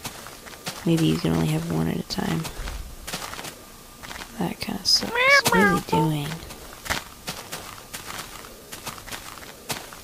Maybe you can only have one at a time. That kind of sucks. are really doing?